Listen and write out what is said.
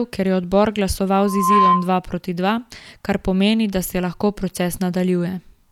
ker je odbor glasoval z izidom dva proti dva, kar pomeni, da se lahko proces nadaljuje.